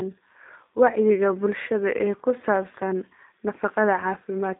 wacyiga bulshada ee ku saabsan nafaqada caafimaadka